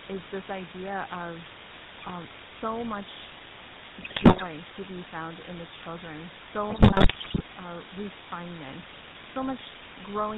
Is this idea of um, so much joy to be found in the children, so much uh, refinement, so much growing